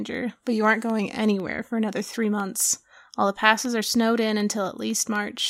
stranger, but you aren't going anywhere for another 3 months. All the passes are snowed in until at least March,